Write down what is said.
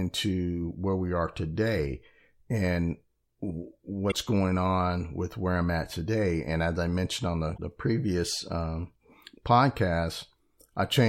into where we are today, and what's going on with where I'm at today. And as I mentioned on the the previous um, podcast I changed